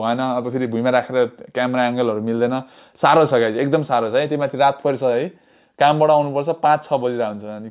भएन अब फेरि भुइँमा राखेर क्यामेरा एङ्गलहरू मिल्दैन साह्रो छ गाइज एकदम साह्रो छ है त्यो माथि रात पर्छ है कामबाट आउनुपर्छ पाँच छ बजिरहेको हुन्छ अनि